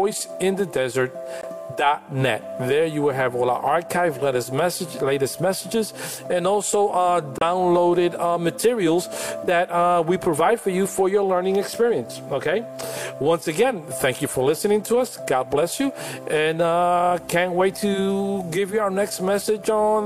voice in the desert net. There you will have all our archive, latest, message, latest messages, and also uh, downloaded uh, materials that uh, we provide for you for your learning experience. Okay? Once again, thank you for listening to us. God bless you. And uh, can't wait to give you our next message on